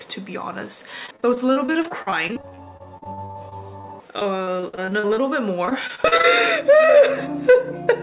to be honest. There was a little bit of crying, uh, and a little bit more.